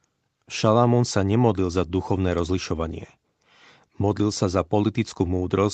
Šalamún sa nemodlil za duchovné rozlišovanie – modlil sa za politickú múdrosť